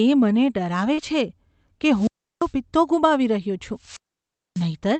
મને ડરાવે છે કે પિત્તો ગુમાવી રહ્યો છું, નહીંતર,